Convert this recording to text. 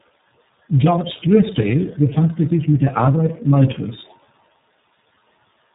George Drysdale befasste sich mit der Arbeit Malthus'.